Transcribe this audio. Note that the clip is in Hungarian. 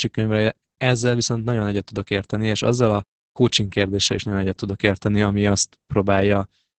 könyvre, ezzel viszont nagyon egyet tudok érteni, és azzal a coaching kérdése is nagyon egyet tudok érteni, ami azt próbálja